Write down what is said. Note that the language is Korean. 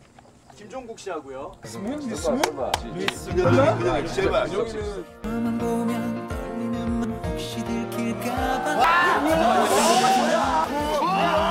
김종국 씨하고요. 미스문? 미스문? 민영이, 민영이, 제발. 나만 보면 떨리는 맘 혹시 들킬까봐 와! 뭐예요?